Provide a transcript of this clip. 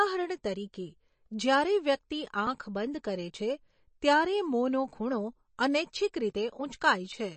ઉદાહરણ તરીકે, જ્યારે વ્યક્તિ આંખ બંધ કરે છે, ત્યારે મોંનો ખૂણો અનૈચ્છિક રીતે ઉંચકાય છે.